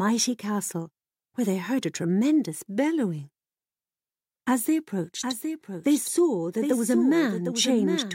mighty castle, where they heard a tremendous bellowing. As they approached, they saw that there was a man chained to